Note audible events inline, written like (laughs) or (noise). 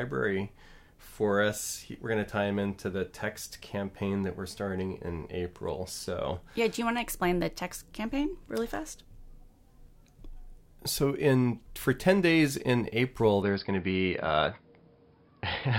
library for us. We're going to tie him into the text campaign that we're starting in April. So yeah, do you want to explain the text campaign really fast? so in for 10 days in april there's going to be uh, (laughs) as